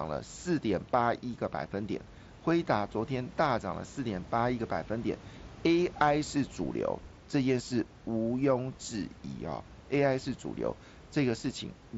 了四点八一个百分点。辉达昨天大涨了四点八一个百分点。AI 是主流，这件事毋庸置疑哦 AI 是主流，这个事情